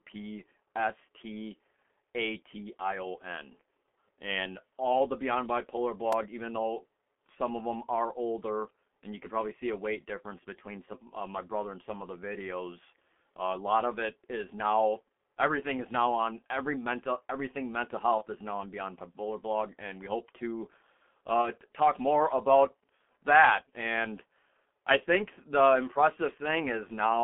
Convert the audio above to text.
P S T A T I O N. And all the Beyond Bipolar blog, even though some of them are older, and you can probably see a weight difference between some uh, my brother and some of the videos. Uh, a lot of it is now everything is now on every mental everything mental health is now on Beyond Bipolar blog, and we hope to uh, talk more about that. And I think the impressive thing is now